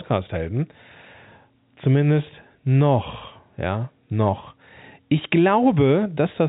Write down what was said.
Podcast-Helden. Zumindest noch, ja, noch. Ich glaube, dass